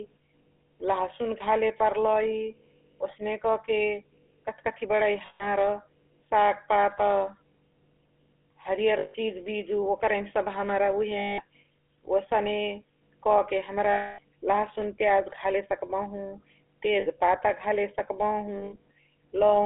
लहसुन घाले पर्लइ, ओसने क के कथ कथ बणै हमार साग्पात हरियर चिज्बिजु ओकरहिम सभ हमरा उहे ओसने क के हमरा लहसुन पियाजु घाले सकबहु, तेज पाता घाले सकबहु, लङ